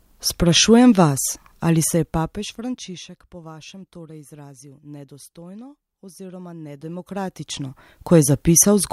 Sprašujem vas, ali se je papež Frančišek po vašem torej izrazil nedostojno oziroma nedemokratično, ko je zapisal